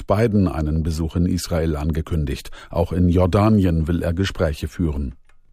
Biden einen Besuch in Israel angekündigt. Auch in Jordanien will er Gespräche führen.